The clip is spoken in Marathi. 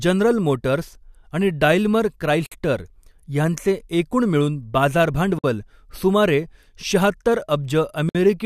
जनरल मोटर्स आणि डाईल्मर क्राईस्टर ह्यांचे एकूण मिळून बाजार भांडवल सुमारे शहात्तर अब्ज अमेरिकी